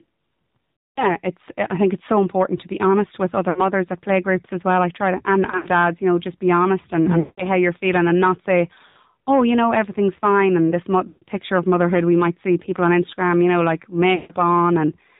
yeah, it's. I think it's so important to be honest with other mothers at playgroups as well. I try to and and dads, you know, just be honest and, and how you're feeling and not say, oh, you know, everything's fine. And this mo- picture of motherhood, we might see people on Instagram, you know, like makeup on and